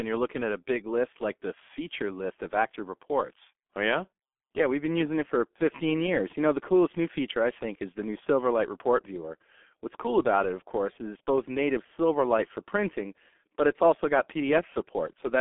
you're looking at a big list like the feature list of ActiveReports. Oh, yeah? Yeah, we've been using it for 15 years. You know, the coolest new feature, I think, is the new Silverlight Report Viewer. What's cool about it, of course, is both native Silverlight for printing, but it's also got PDF support. So that